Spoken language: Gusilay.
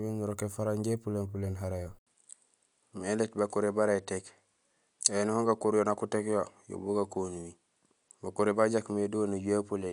nirok éfara sinja épuléén puléén arayo mais léét bakuré bara étéék. Ēni hon gakuryo nak utéék yo, yo bu gakonumi. Bakuré bajaak mé déhoro néjuhé épuléni.